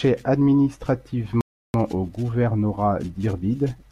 administrativement au gouvernorat d'Irbid,